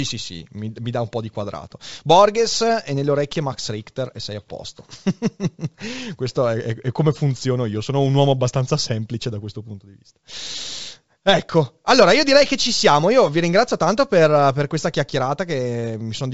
sì, sì, mi, mi, dà un po' di quadrato. Borges e nelle orecchie Max Richter e sei a posto. questo è, è, è come funziono io, sono un uomo abbastanza semplice da questo punto di vista. Ecco, allora io direi che ci siamo. Io vi ringrazio tanto per, per questa chiacchierata che mi sono